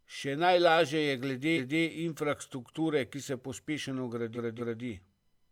Še najlaže je glede infrastrukture, ki se pospešeno gradi.